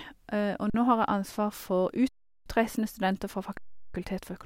Og nå har jeg ansvar for utreisende studenter fra Fakultet for